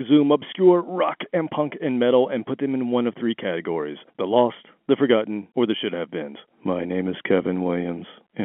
exhume obscure rock and punk and metal and put them in one of three categories the lost, the forgotten, or the should have beens. My name is Kevin Williams, and